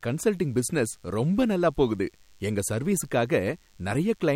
consulting business ரொம்ப நல்லா போகுது, எங்க சர்வீஸுக்காக நறைய